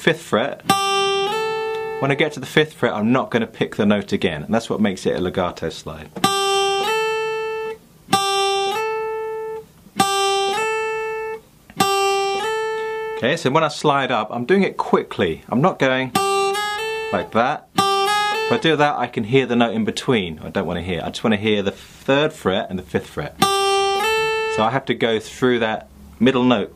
fifth fret. When I get to the fifth fret I'm not going to pick the note again and that's what makes it a legato slide. Okay, so when I slide up, I'm doing it quickly. I'm not going like that. If I do that, I can hear the note in between. I don't want to hear. I just want to hear the third fret and the fifth fret. So I have to go through that middle note